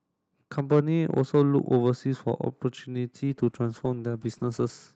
company also looked overseas for opportunity to transform their businesses